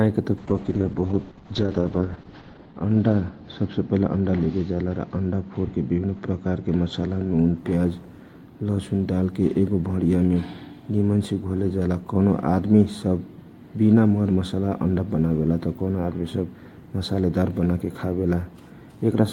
बनाएको त बहुत प्रकृयावा सबसे पहिला अन्डा लेवेजाला अन्डा फोरके एक भडियामे डालके विभिनन मर मसाला राखे जाला तब ओकरा घोले जाला कौनो आदमी सब विना मर मसाला अन्डा बनावेला त कौने यसला बाला बनावले